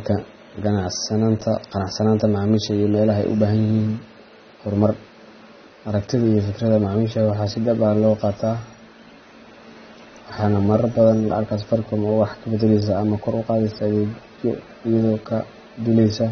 qanacsanaanta macaamiisha iyo meelaha ay u baahan yihiin horumar. Aragtida iyo fikradaha macaamiisha waxaa si dhab ah loo qaataa, waxaana marar badan la arkaa Safaricom oo wax ka beddeleysa ama kor u qaadaysa adeegyo iyadoo ka duuleysa